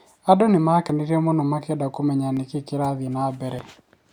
Andũ nĩmamakire mũno makĩenda kũmenya nĩkĩĩ kĩrathii na mbere